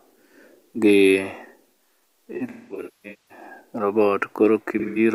gi iluongo ni robot. Koro kibiro